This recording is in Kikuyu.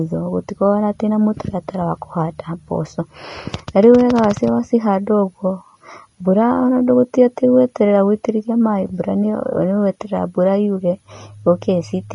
gũtikoragwo atĩ na mũtaratara wa kũhannda mboco. Na rĩu wega wacio wacihanda ũguo, mbura ona tĩ atĩ ndũgũtinda ũgĩtĩrĩriamaaĩ no gwetera mbura yũre yũke